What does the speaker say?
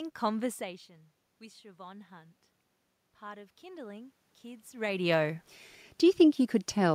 Conversation with Siobhan Hunt, part of Kinderling Kids Radio. Do you think you could tell